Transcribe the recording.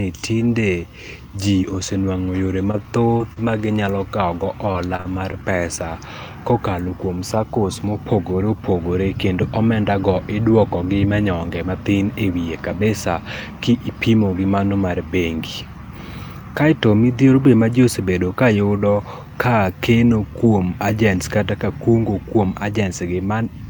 ni tinge ji osenewang'o yore mathoth maginyalo kawogo ola mar pesa kokalo kuom SACCOS mopogore opogore kendo omenda go iduoko gi manyonge mathin e wiye kabisa kipimo gimano mar bengi. Kaeto midhiero be ma ji osebedo ka yudo ka keno kwom agents kata ka kungo kuom agents